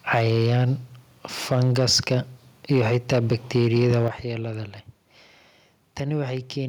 cayayaan, fangaska, iyo xitaa bakteeriyada waxyeellada leh. Tani waxay keeni